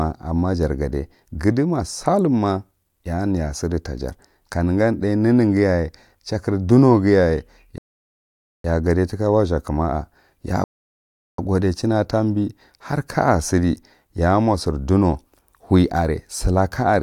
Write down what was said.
ma amma jour gadai, myudima sahluma ya an ya a sidi taja ka neneghi yaye cha kiri dunoughiyaye ya a gadai tika wa zuhkumma a ya a goda chin aka tambi har ka a siɗi ya a mo sir ɗunou huw are silaka area,